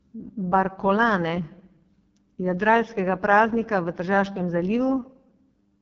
Barkolane, jadralskega praznika v Tržaškem zalivu,